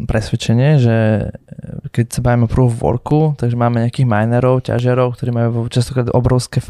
presvedčenie, že keď sa bavíme o proof worku, takže máme nejakých minerov, ťažerov, ktorí majú častokrát obrovské